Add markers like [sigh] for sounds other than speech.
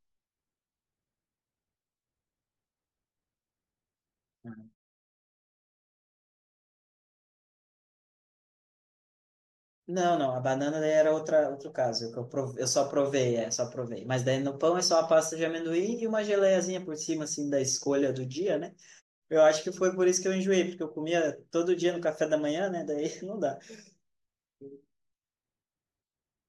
Não, não, a banana daí era outra, outro caso, que eu, prov... eu só provei, é, só provei. Mas daí no pão é só a pasta de amendoim e uma geleiazinha por cima, assim, da escolha do dia, né? Eu acho que foi por isso que eu enjoei, porque eu comia todo dia no café da manhã, né? Daí [laughs] não dá.